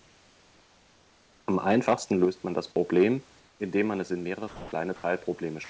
Am einfachsten löst man das Problem, indem man es in mehrere kleine Teilprobleme